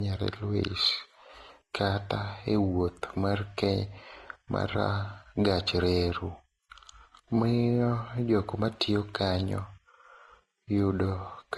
Railways, kata e wuoth mar ke mara gach reru, miyo jokma tiyo kanyo yudo